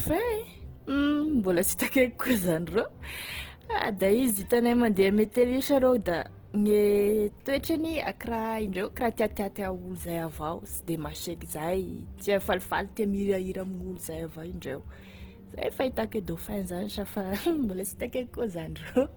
ein hum mbola sy hitako eky koa zany ro, ah da izy hitanay mandeha ame télé io sha rô da gne toetrany akora indreo akoraha tiatia olo zay avao sy de maseky zay tia falifaly tia mihirahira amin'olo zay avao indreo izay e fahitako e dauphin zany sa fa hum mbola sy hitako eky koa zany rô